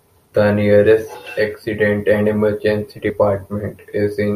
The nearest Accident and Emergency Department is in